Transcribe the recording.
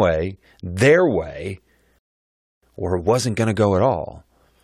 way, their way, or it wasn't going to go at all.